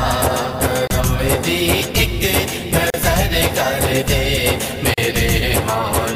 رم دے